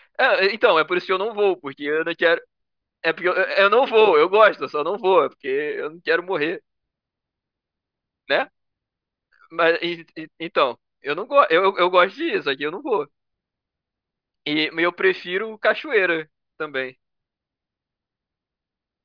É, então, é por isso que eu não vou, porque eu não quero. É porque eu, eu não vou, eu gosto, eu só não vou, é porque eu não quero morrer, né? Mas e- e- então, eu não gosto, eu, eu gosto disso, aqui eu não vou. E eu prefiro cachoeira também.